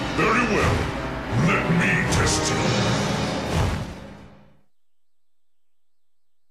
Very well. Let me test you.